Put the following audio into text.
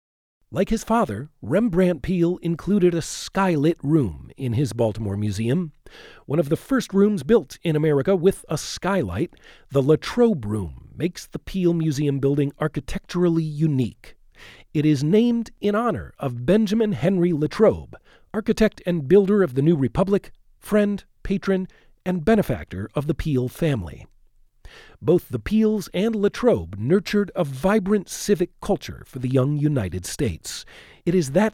Like his father, Rembrandt Peale included a skylit room in his Baltimore museum, one of the first rooms built in America with a skylight. The Latrobe Room makes the Peale Museum building architecturally unique. It is named in honor of Benjamin Henry Latrobe, architect and builder of the New Republic, friend, patron, and benefactor of the Peale family. Both the Peales and Latrobe nurtured a vibrant civic culture for the young United States. It is that